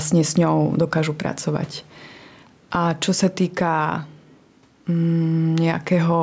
vlastne s ňou dokážu pracovať. A čo sa týka mm, nejakého